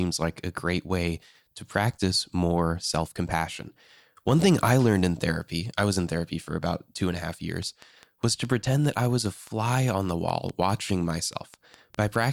seems like a great way to practice more self compassion. One thing I learned in therapy, I was in therapy for about two and a half years, was to pretend that I was a fly on the wall watching myself. By